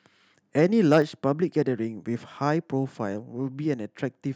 any large public gathering with high profile will be an attractive